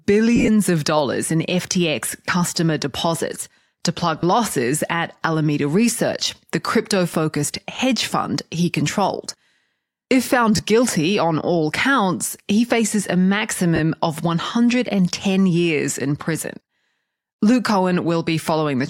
billions of dollars in FTX customer deposits to plug losses at Alameda Research, the crypto focused hedge fund he controlled. If found guilty on all counts, he faces a maximum of 110 years in prison. Luke Cohen will be following the